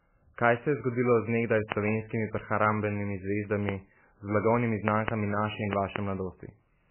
Kaj se je zgodilo z nekdaj slovenskimi prehrambenimi zvezdami, z blagovnimi znamkami naše in vaše mladosti?